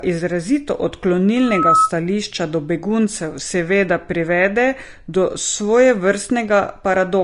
izrazito odklonilnega stališča do beguncev seveda privede do svojevrstnega paradoksa.